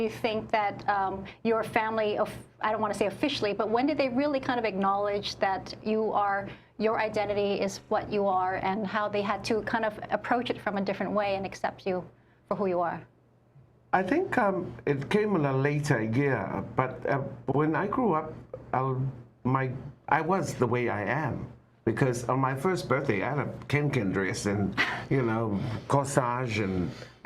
you think that um, your family, of, I don't want to say officially, but when did they really kind of acknowledge that you are, your identity is what you are and how they had to kind of approach it from a different way and accept you for who you are? I think um, it came in a later year, but uh, when I grew up, I'll my I was the way I am because on my first birthday I had a Kenken dress and you know corsage and,